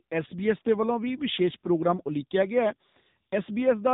SBS ਦੇ ਵੱਲੋਂ ਵੀ ਵਿਸ਼ੇਸ਼ ਪ੍ਰੋਗਰਾਮ ਉਲੀਕਿਆ ਗਿਆ ਹੈ SBS ਦਾ